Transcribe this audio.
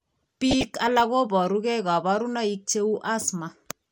Biik alak koboru gee kabarunaik cheuu asthma